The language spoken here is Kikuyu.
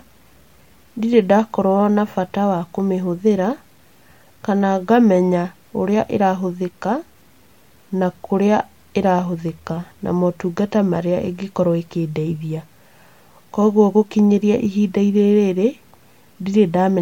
ndirĩ ndakorwo na bata wa kũmĩhũthira kana ngamenya ũrĩa ĩrahũthĩka na kũrĩa ĩrahũthĩka, na motungata marĩa ingĩkorwo ĩkĩndeithia. Koguo gũkinyĩria ihinda rĩrĩ, ndirĩ ndamenya